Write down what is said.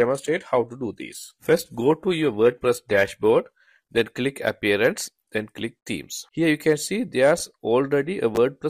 demonstrate how to do this. First go to your WordPress dashboard, then click appearance, then click themes. Here you can see there's already a WordPress